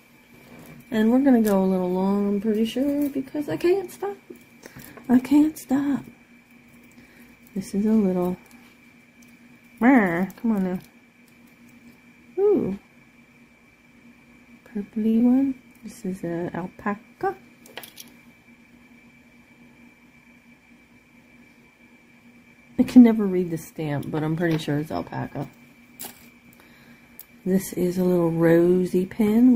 And we're going to go a little long, I'm pretty sure, because I can't stop. I can't stop. This is a little... Come on now. Purpley one. This is a alpaca. I can never read the stamp, but I'm pretty sure it's alpaca. This is a little rosy pin